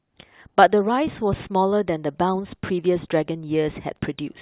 but the rise was smaller than the bounce previous Dragon years had produced